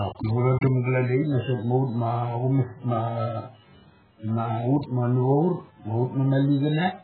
Dak choki ngu thodum glan daithik ma na asot ma ut ma amus ma ut manovaur ma ut ma mali chana